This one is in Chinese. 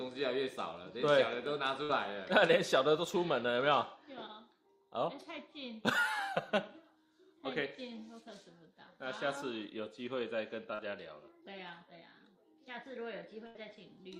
东西越来越少了。连小的都拿出来了，那 连小的都出门了，有没有？有。哦。太近。OK。太近，都可使不到。那下次有机会再跟大家聊了。对呀，对呀。下次如果有机会再请旅